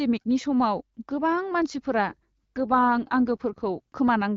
पेन्डेमिकनि समाव गोबां मानसिफोरा गोबां आंगोफोरखौ खोमानांदों।